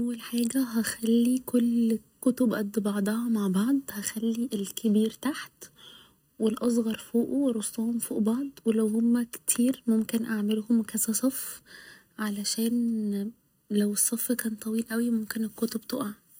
اول حاجة هخلي كل الكتب قد بعضها مع بعض هخلي الكبير تحت و الأصغر فوقه و ارصهم فوق بعض و لو هما كتير ممكن اعملهم كذا صف علشان لو الصف كان طويل اوي ممكن الكتب تقع